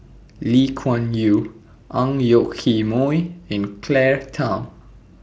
Lee Kuan Yew Ang Yoke Mooi and Claire Tham